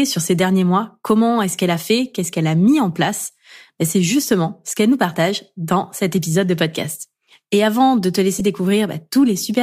sur ces derniers mois Comment est-ce qu'elle a fait Qu'est-ce qu'elle a mis en place ben, C'est justement ce qu'elle nous partage dans cet épisode de podcast. Et avant de te laisser découvrir ben, tous les super